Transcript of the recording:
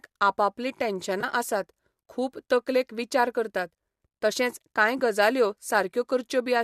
आप आपलीं टॅन्शनां आसता, खूब तकलेंत विचार आसता, तशेंच कांय गजाल्यो सारक्यो करच्यो बी